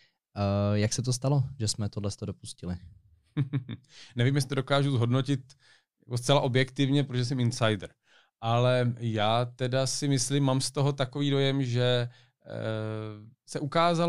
Uh, jak se to stalo, že jsme tohle dopustili? Nevím, jestli to dokážu zhodnotit jako zcela objektivně, protože jsem insider. Ale já teda si myslím, mám z toho takový dojem, že eh, se ukázalo,